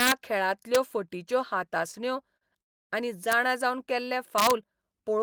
त्या खेळांतल्यो फटिच्यो हातासण्यो आनी जाणा जावन केल्ले फाऊल पळोवन